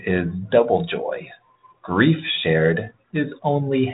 is double joy; grief shared is only